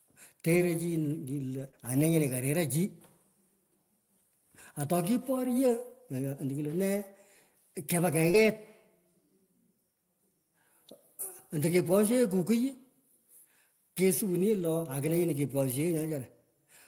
terei chi io ani nyini kariraa chi. Ato kiperyo kepa kayet ando kekwanshon ye nya wechora